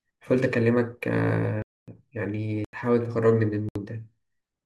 فقلت اكلمك آه، يعني تحاول تخرجني من المود ده